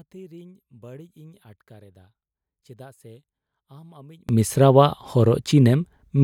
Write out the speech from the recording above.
ᱠᱷᱟᱹᱛᱤᱨ ᱤᱧ ᱵᱟᱹᱲᱤᱡ ᱤᱧ ᱟᱴᱠᱟᱨ ᱮᱫᱟ ᱪᱮᱫᱟᱜ ᱥᱮ ᱟᱢ ᱟᱢᱤᱡ ᱢᱤᱥᱨᱟᱣᱟᱜ ᱦᱚᱨᱚᱜ ᱪᱤᱱᱮᱢ